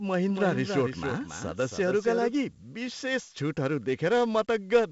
महिन्द्रा रिसोर्टमा सदस्यहरूका लागि विशेष छुटहरू देखेर त म गद्